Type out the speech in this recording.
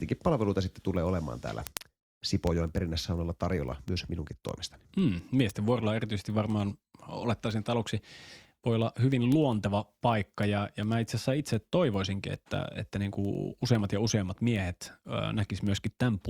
näitäkin palveluita sitten tulee olemaan täällä Sipojoen perinnäsaunalla tarjolla myös minunkin toimestani. Mm, miesten vuorolla erityisesti varmaan olettaisin taluksi voi olla hyvin luonteva paikka ja, ja mä itse asiassa itse toivoisinkin, että, että niin kuin useimmat ja useimmat miehet näkisivät myöskin tämän